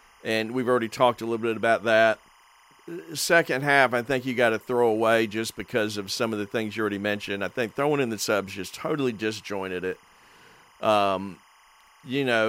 And we've already talked a little bit about that. Uh, second half, I think you got to throw away just because of some of the things you already mentioned. I think throwing in the subs just totally disjointed it. Um, you know,